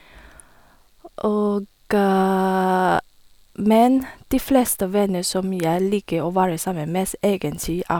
og Men de fleste venner som jeg liker å være sammen med s, egentlig er